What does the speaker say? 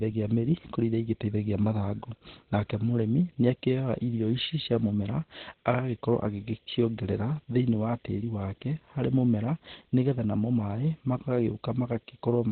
mĩri, kũrĩ iria ĩteithagia mathangũ. Nake mũrĩmi nĩ akĩoya irio ici cia mũmera agagĩkorwo agĩkĩongerera thĩiniĩ wa tĩri wake harĩ mũmera nĩgetha namo maĩ magagĩũka magagĩkorwo